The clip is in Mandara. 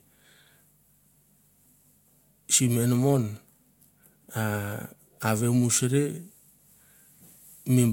sim enamon a a vemusri mi